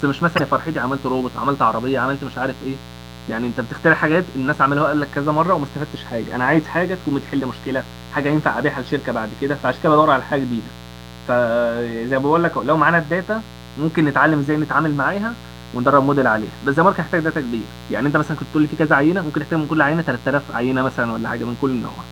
مش مثلا يا فرحتي عملت روبوت عملت عربيه عملت مش عارف ايه يعني انت بتخترع حاجات الناس عملوها قال لك كذا مره وما استفدتش حاجه انا عايز حاجه تكون بتحل مشكله حاجه ينفع ابيعها لشركه بعد كده فعشان كده بدور على حاجه جديده فزي ما بقول لك لو معانا الداتا ممكن نتعلم ازاي نتعامل معاها وندرب موديل عليها بس زي ما قلت هنحتاج داتا كبيره يعني انت مثلا كنت تقول لي في كذا عينه ممكن نحتاج من كل عينه 3000 عينه مثلا ولا حاجه من كل نوع